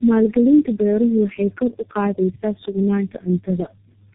Maalgelinta beeruhu waxay kor u qaadaysaa sugnaanta cuntada.